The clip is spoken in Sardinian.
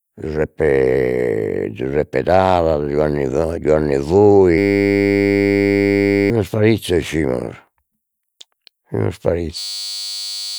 Giuseppe Giuseppe Taras, Giuanne Giuanne Fois, parizzos fimus, fimus parizzos